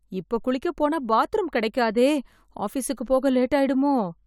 இப்ப குளிக்கப் போனா பாத்ரூம் கெடைக்காதே... ஆபிஸுக்கு போக லேட்டாயிடுமோ.